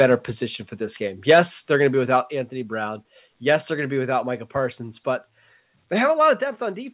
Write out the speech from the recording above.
better position for this game. Yes, they're going to be without Anthony Brown. Yes, they're going to be without Micah Parsons, but – they have a lot of depth on